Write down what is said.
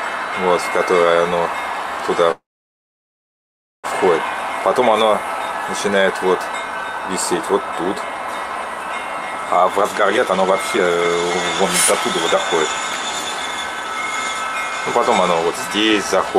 вот, в которое оно туда входит. Потом оно начинает вот висеть вот тут. А в разгар лета оно вообще э, вон до туда вот доходит. Ну, потом оно вот здесь заходит.